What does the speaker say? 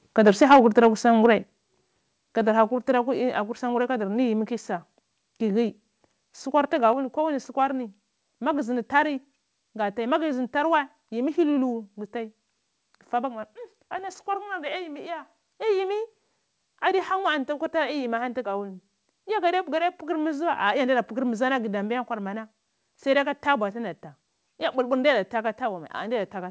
pwi sangurai kadar hakur tura akwi sangurai kadar tsa ki hi sukar tugo da wolni kowani suhwar ni maguzhindi turi ga tai magu zindi tar wai miyi. Lulu gu tai magu zindi tar wai mmiyi lulu gu tai magu suhwar murda ala ya nymi ni nda iya ya yimi adi adi hon wai anti kufar ni yahan iya gadiya poku mmhigd he wai ah iya nda nda pukur mhize ya ala gadumbhe ya mana said ha aka tabwua gga tuna ta bulbuti ndadiyo tha aka